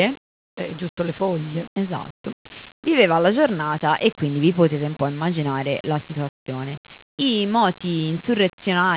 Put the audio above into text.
Eh, giusto le foglie. Esatto. Viveva la giornata e quindi vi potete un po' immaginare la situazione. I moti insurrezionali